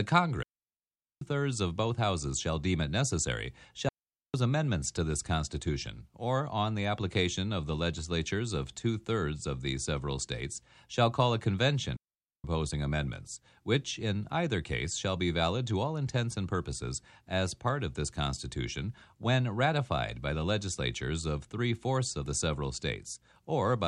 The Congress, thirds of both houses shall deem it necessary, shall amendments to this Constitution, or, on the application of the legislatures of two thirds of the several States, shall call a convention proposing amendments, which in either case shall be valid to all intents and purposes as part of this Constitution when ratified by the legislatures of three fourths of the several States, or by